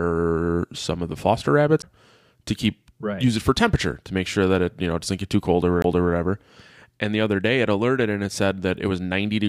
where some of the foster rabbits to keep right. use it for temperature to make sure that it you know doesn't get too cold or whatever. And the other day it alerted and it said that it was 90